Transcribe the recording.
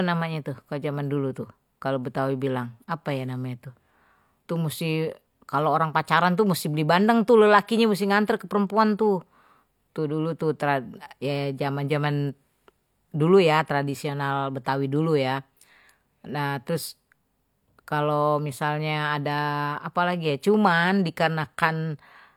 namanya itu kalau zaman dulu tuh kalau betawi bilang apa ya namanya itu mesti kalau orang pacaran tuh mesti beli bandeng tuh lelakinya masih ngantar ke perempuan tuh tuh dulu tuh zaman-zaman dulu ya tradisional betawi dulu ya nah terus kalau misalnya ada apa lagi ya cuman dikarenakan